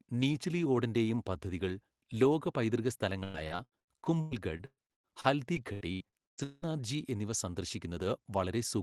നീച്ലി ഓഡന്റെയും പദ്ധതികൾ ലോക പൈതൃക സ്ഥലങ്ങളായ കുംഭല്ഗഡ്, ഹല്ദിഘട്ടി, ശ്രീനാഥ്ജി എന്നിവ സന്ദർശിക്കുന്നത് വളരെ